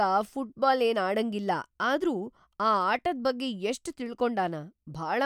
football ಏನ್‌ ಆಡಂಗಿಲ್ಲ ಆದ್ರೂ ಆ ಆಟದ್ ಬಗ್ಗೆ ಎಷ್ಟ್‌ ತಿಳಕೊಂಡಾನ, ಭಾಳ